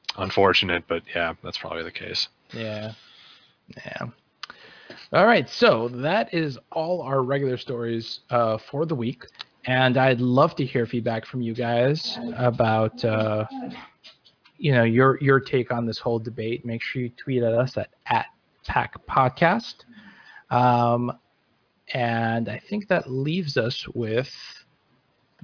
unfortunate, but yeah, that's probably the case. Yeah. Yeah. All right. So that is all our regular stories uh, for the week. And I'd love to hear feedback from you guys about, uh, you know, your your take on this whole debate. Make sure you tweet at us at, at PAK Podcast. Um, and I think that leaves us with